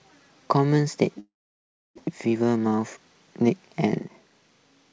common state fever mouth and